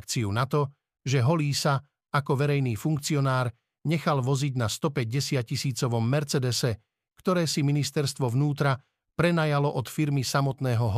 reakciu na to, že Holý sa, ako verejný funkcionár, nechal voziť na 150 tisícovom Mercedese, ktoré si ministerstvo vnútra prenajalo od firmy samotného